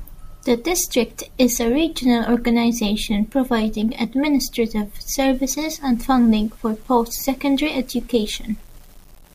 The district is a regional organization providing administrative services and funding for post-secondary education.